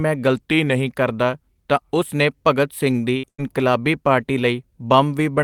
ਮੈਂ ਗਲਤੀ ਨਹੀਂ ਕਰਦਾ ਤਾਂ ਉਸ ਨੇ ਭਗਤ ਸਿੰਘ ਦੀ ਇਨਕਲਾਬੀ ਪਾਰਟੀ ਲਈ ਬੰਮ ਵੀ